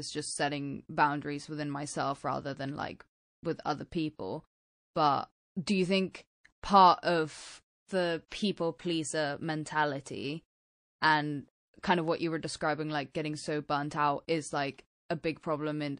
is just setting boundaries within myself rather than like with other people but do you think part of the people pleaser mentality and kind of what you were describing like getting so burnt out is like a big problem in